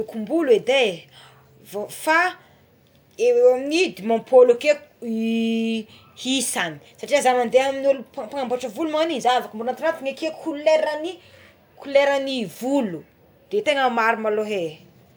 lokombolo é dé vo fa eo eo amigny dimapolo akeo isagny satria za mandeha ny olo mpanamboatra volo oagny igny za avy mbola trenty ekeko ny koleragny kolera ny volo de tegna maro maloha é.